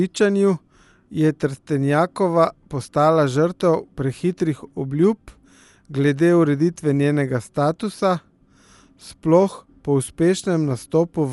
prepričanju je Trstenjakova postala žrtev prehitrih obljub glede ureditve njenega statusa, sploh po uspešnem nastopu